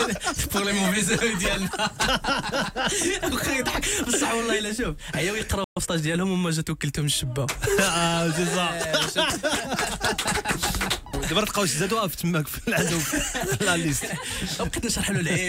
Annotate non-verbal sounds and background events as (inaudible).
بور لي موفيز ديالنا واخا (laughs) يضحك بصح والله الا شوف عياو يقراو في السطاج ديالهم هما جات وكلتهم الشبه (laughs) اه صح (laughs) إيه، دابا تلقاو شي زادوها في تماك في العدو لا ليست بقيت نشرح له العين